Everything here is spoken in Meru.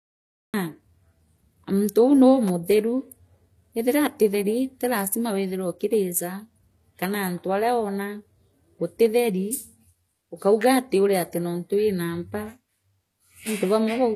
muntu uu nuumutheru ethira atitheri ti lazima withirwa ukirijaa kanaantu ana woona guti then ukauga urie ati nontu wina mpara nontu baamwe